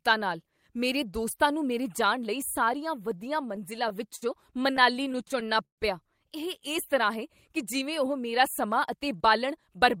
ਨਾਲ, ਮੇਰੇ ਦੋਸਤਾਂ ਨੂੰ ਮੇਰੇ ਜਾਣ ਲਈ ਸਾਰੀਆਂ ਵਧੀਆ ਮੰਜ਼ਿਲਾਂ ਵਿੱਚੋਂ ਮਨਾਲੀ ਨੂੰ ਚੁਣਨਾ ਪਿਆ। ਇਹ ਇਸ ਤਰ੍ਹਾਂ ਹੈ ਕੀ ਜਿਵੇਂ ਉਹ ਮੇਰਾ ਸਮਾਂ ਅਤੇ ਬਾਲਣ